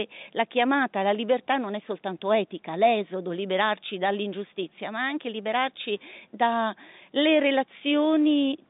la chiamata alla libertà non è soltanto etica, l'esodo, liberarci dall'ingiustizia, ma anche liberarci dalle relazioni